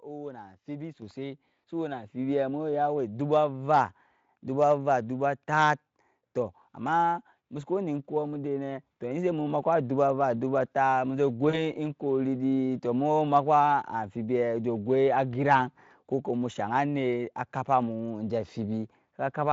owɛi na amfibi soi soi su wɛna amfibi owɛ adubu ava dubu atat tɔɔ ama musuku wɛi ni enko mudɛinɛ mujɛ gww enko ridi tɔɔ mu makpa amfibi ojɛ gwul agiran koko mu shang anɛt kapamu jɛ amfibi sa